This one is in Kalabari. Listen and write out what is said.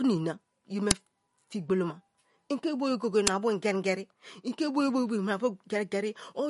nina ye me ti gboloma inke boye goyegoye ma bu ingeri geri inke boye boye boye ina bu ingeri geri or